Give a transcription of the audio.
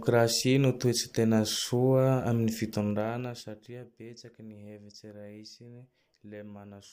demokrasy no toetsy tena soa amin'ny fitondrana satria betsaky ny hevitsy raisiny. Le manasoa